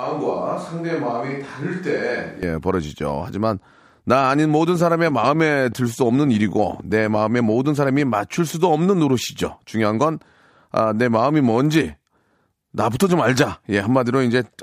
마음과 상대의 마음이 다를 때 예, 벌어지죠. 하지만 나 아닌 모든 사람의 마음에 들 수 없는 일이고 내 마음에 모든 사람이 맞출 수도 없는 노릇이죠. 중요한 건내 아, 마음이 뭔지 나부터 좀 알자. 예, 한마디로 이제